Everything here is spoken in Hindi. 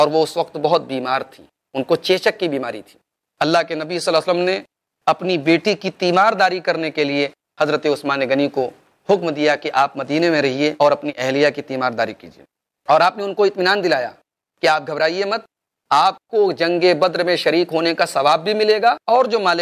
और वो उस वक्त बहुत बीमार थी उनको चेचक की बीमारी थी अल्लाह के नबी वसल्लम ने अपनी बेटी की तीमारदारी करने के लिए हज़रत उस्मान गनी को हुक्म दिया कि आप मदीने में रहिए और अपनी अहलिया की तीमारदारी कीजिए और आपने उनको इतमान दिलाया कि आप घबराइए मत आपको जंग बद्र में शरीक होने का सवाब भी मिलेगा और जो माल